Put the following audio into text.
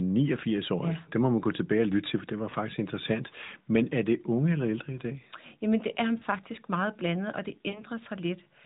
en 89-årig. Ja. Det må man gå tilbage og lytte til, for det var faktisk interessant. Men er det unge eller ældre i dag? Jamen, det er faktisk meget blandet, og det ændrer sig lidt.